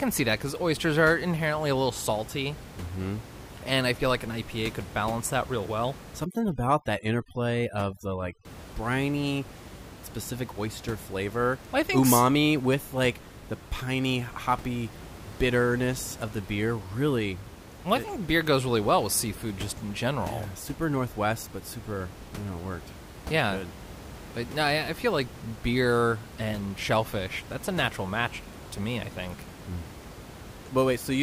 can see that because oysters are inherently a little salty. Mm-hmm. And I feel like an IPA could balance that real well. Something about that interplay of the like briny, specific oyster flavor, well, I think umami s- with like the piney, hoppy bitterness of the beer. Really, well, I think beer goes really well with seafood just in general. Yeah, super Northwest, but super. I don't know. It worked. Yeah. It, no, I, I feel like beer and shellfish. That's a natural match to me. I think. Mm. But wait, so you